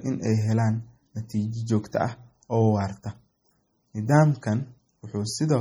in ee helan natijo jogto ah oo warta, nidhaamkan wuxuu